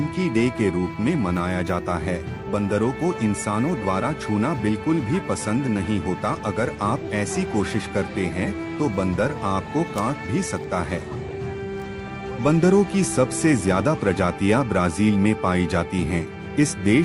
Monkey day के रूप में मनाया जाता है बंदरों को इंसानों द्वारा छूना बिल्कुल भी पसंद नहीं होता अगर आप ऐसी कोशिश करते हैं तो बंदर आपको काट भी सकता है बंदरों की सबसे ज्यादा प्रजातियां ब्राजील में पाई जाती हैं। इस देश